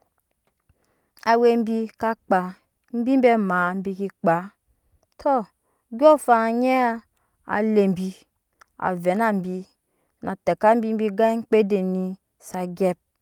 awɛ bi ka kpaa bi bɛ amaa bi ke kpaatɔ ondyɔɔŋafanyi alebi avɛ na bi na te ka bi gan omŋkpede ni sa gyep